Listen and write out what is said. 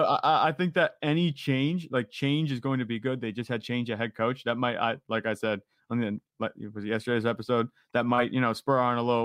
yeah. I, I, think that any change, like change, is going to be good. They just had change a head coach. That might, I like I said on the like it was yesterday's episode. That might, you know, spur on a little